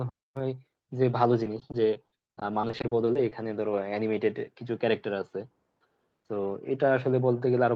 হয় যে ভালো জিনিস যে আহ, মানুষের বদলে এখানে ধরো অ্যানিমেটেড কিছু ক্যারেক্টার আছে তো এটা আসলে বলতে গেলে আরো